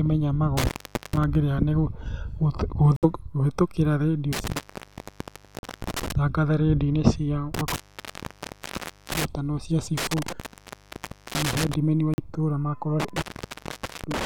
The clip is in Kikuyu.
makĩmenya magoti mangĩrĩha nĩ kũhĩtũkĩra rĩndiũ nĩmaratangatha rĩndiũ-inĩ ciao ciretanwo cia cibũ, hendimeni wa itũra agakorwo